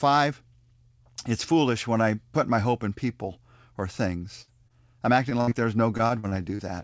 five, it's foolish when I put my hope in people or things. I'm acting like there's no God when I do that,